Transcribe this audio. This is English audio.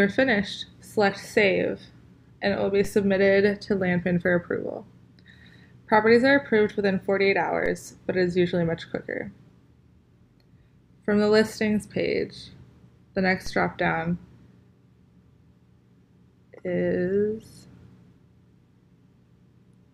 are finished, select Save, and it will be submitted to Landpin for approval. Properties are approved within 48 hours, but it is usually much quicker. From the Listings page, the next drop down, is